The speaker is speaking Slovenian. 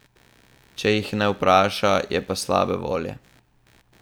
Če jih ne vpraša, je pa slabe volje.